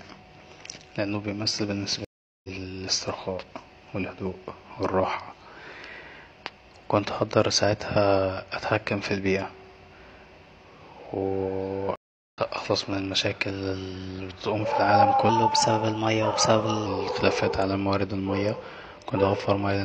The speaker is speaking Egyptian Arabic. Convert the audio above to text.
لأنهب بيمثل بالنسبالي الأسترخاء والهدوء والراحة كنت هقدر ساعتها أتحكم في البيئة وأخلص من المشاكل اللي بتقوم في العالم كله بسبب الميه وبسبب الخلافات على موارد الميه كنت هوفر ميه